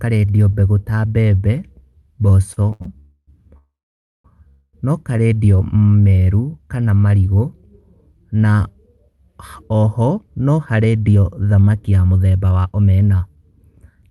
karendio mbegũ ta mbembe, mboco, no karendio meru, kana marigũ, na oho, no harendio thamaki ya mũthemba wa omena.